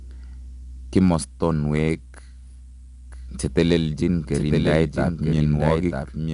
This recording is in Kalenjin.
Kimostonwek cheteleljin kirindaet ab mnonwokik